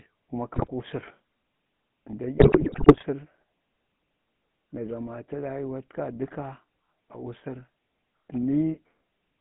kuma ka. wusar, mda ɗyamiyu a wusar na gamatə rawutka dəkka a wusar nii